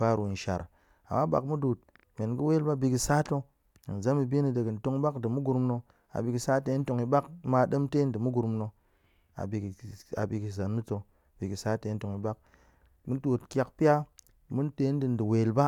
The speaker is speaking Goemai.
faru nshar. Ama ɓak mudu'ut men ga̱ wel ba bi ga̱ sa to hen zem yi bi na̱ ɗe ga̱n tong ɓak nɗe mugurum na̱, a bi gə sa to hen tong yi ma ɓak ɗemtai nɗe mugurum na̱ a bi-ga̱ a bi ga̱ zem na̱ ta̱, a bi ga̱ sa ta̱ hen tong yi ɓak. Mun twot tiak pia mun ɗe ɗa̱a̱n ɗe wel ba,